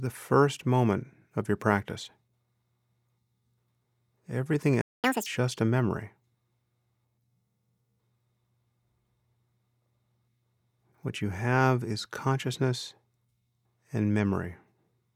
the first moment of your practice. Everything else is just a memory. What you have is consciousness and memory,